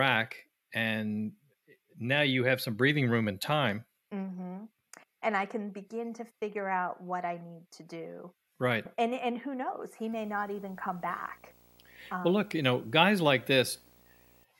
Iraq, and now you have some breathing room and time. Mm-hmm. And I can begin to figure out what I need to do. Right. And and who knows? He may not even come back. Um, well, look, you know, guys like this,